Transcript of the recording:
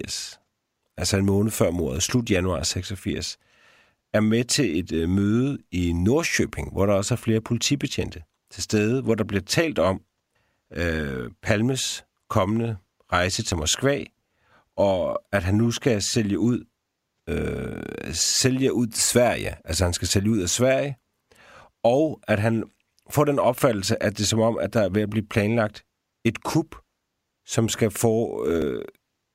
altså en måned før mordet, slut januar 86, er med til et øh, møde i Nordkøbing, hvor der også er flere politibetjente til stede, hvor der bliver talt om øh, Palmes kommende rejse til Moskva, og at han nu skal sælge ud, øh, sælge ud Sverige, altså han skal sælge ud af Sverige, og at han får den opfattelse, at det er som om, at der er ved at blive planlagt et kup, som skal, for, øh,